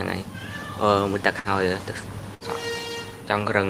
ឹងហើយអឺមួយទឹកហើយទឹកចង់រឹង